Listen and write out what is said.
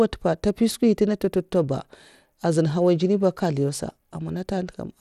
ntepa nta mpyi skwi ntenga ntwo ntwo ntwo ba, azun nhawan jini'ba an nkaldiyaw'sa amana nte nte kam